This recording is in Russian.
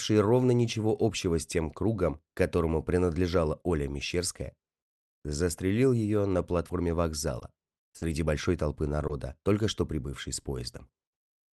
ровно ничего общего с тем кругом, которому принадлежала Оля Мещерская, застрелил ее на платформе вокзала среди большой толпы народа, только что прибывшей с поездом.